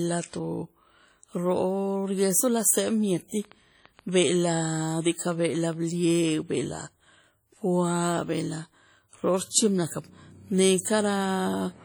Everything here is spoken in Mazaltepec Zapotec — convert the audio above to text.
to na o se la sela mieti bela diikaꞌ bela dii bela kwa bela rollchina ka bin ne kara